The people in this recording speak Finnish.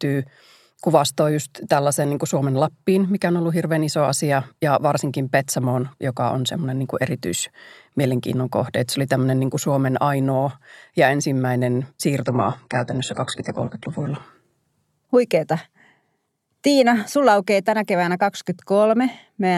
– kuvastoi just tällaisen niin kuin Suomen Lappiin, mikä on ollut hirveän iso asia, ja varsinkin Petsamoon, joka on semmoinen niin kuin erityismielenkiinnon kohde. Et se oli tämmöinen niin kuin Suomen ainoa ja ensimmäinen siirtomaa käytännössä 20- ja 30-luvuilla. Huikeeta. Tiina, sulla aukeaa tänä keväänä 23 meidän